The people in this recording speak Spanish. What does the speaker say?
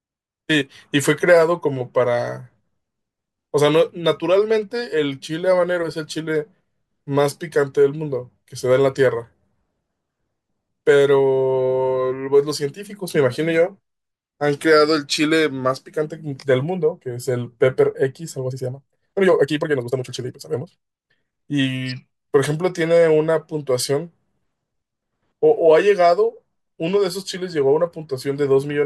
y fue creado como para, o sea, no- naturalmente el chile habanero es el chile más picante del mundo que se da en la tierra. Pero pues, los científicos, me imagino yo Han creado el chile más picante del mundo, que es el Pepper X, algo así se llama. Bueno, yo aquí porque nos gusta mucho el chile y pues sabemos. Y, por ejemplo, tiene una puntuación, o, o ha llegado, uno de esos chiles llegó a una puntuación de dos millones